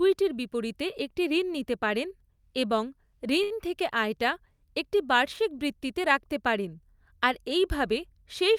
ইক্যুইটির বিপরীতে একটি ঋণ নিতে পারেন এবং ঋণ থেকে আয়টা একটি বার্ষিক বৃত্তিতে রাখতে পারেন, আর এইভাবে সেই